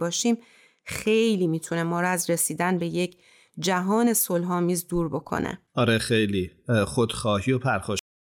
باشیم خیلی میتونه ما را از رسیدن به یک جهان صلحآمیز دور بکنه آره خیلی خودخواهی و پرخاشگری